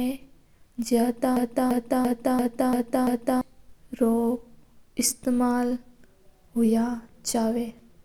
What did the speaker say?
में ज्यादा रो प्रयोग